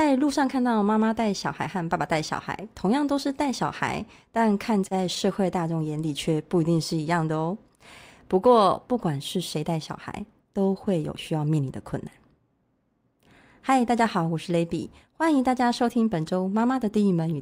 在路上看到妈妈带小孩和爸爸带小孩，同样都是带小孩，但看在社会大众眼里却不一定是一样的哦。不过，不管是谁带小孩，都会有需要面临的困难。嗨，大家好，我是雷比，欢迎大家收听本周《妈妈的地狱门与